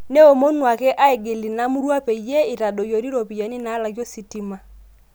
Neomono ake aigil memurua peyia itadoyiori iropiyiani naalaki ositima